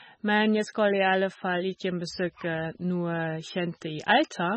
Men jeg skal i alle fall igjen besøke noe kjente i Alta.